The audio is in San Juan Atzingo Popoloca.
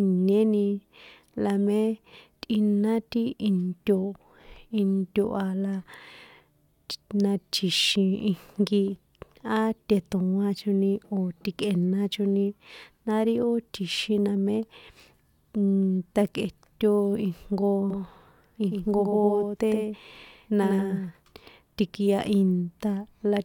iniéni la mé tꞌina ti into, into a la, na tji̱xi̱n ijnki á tꞌe̱ṭo̱an choni o̱ ti̱kꞌe̱na choni ndá ri ó tjixin namé ṭakꞌeto ijnko bote na, tikia ìnṭa̱ la